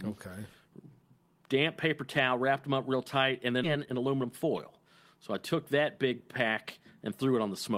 them. Okay damp paper towel, wrapped them up real tight, and then again in aluminum foil. So I took that big pack and threw it on the